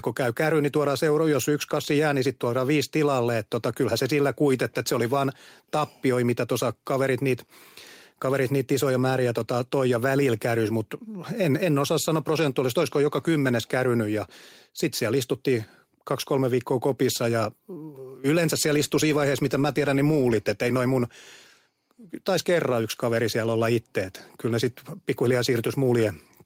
kun käy käry, niin tuodaan seuro, jos yksi kassi jää, niin sitten tuodaan viisi tilalle. Että tota, kyllähän se sillä kuitetta, että se oli vaan tappioi, mitä tuossa kaverit niitä kaverit niitä isoja määriä tota, toi ja välillä kärys, mutta en, en osaa sanoa prosentuaalisesti, olisiko joka kymmenes kärynyt ja sitten siellä istuttiin kaksi-kolme viikkoa kopissa ja yleensä siellä istui siinä vaiheessa, mitä mä tiedän, niin muulit, että ei noin mun taisi kerran yksi kaveri siellä olla itse, että kyllä ne sitten pikkuhiljaa siirtyisi muulien